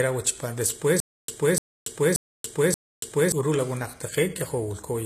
awach después o ruu' la winaq taqee' ke hoj wilkooj